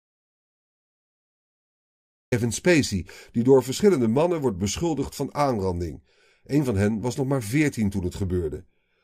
mensen Kevin Spacey, die door verschillende mannen wordt beschuldigd van aanranding. Een van hen was nog maar veertien toen het gebeurde.